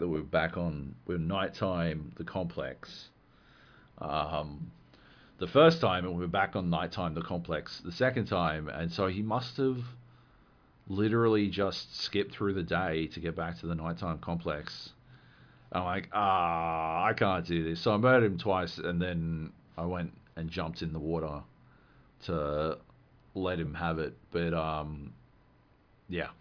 that we're back on we're nighttime the complex. Um, the first time and we were back on nighttime the complex the second time, and so he must have literally just skipped through the day to get back to the nighttime complex. I'm like, ah, I can't do this. So I murdered him twice, and then I went and jumped in the water to let him have it. But um, yeah,